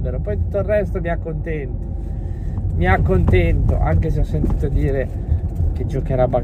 Poi tutto il resto mi accontento. Mi accontento, anche se ho sentito dire che giocherà